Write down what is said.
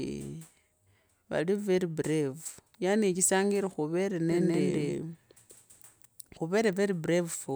vali very brave yaani yechasyanga iri khuveri nendee yaani kuvere very very brave